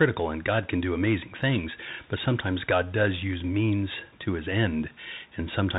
critical and God can do amazing things, but sometimes God does use means to his end, and sometimes